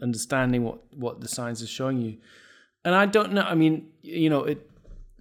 understanding what what the science is showing you. And I don't know. I mean, you know, it.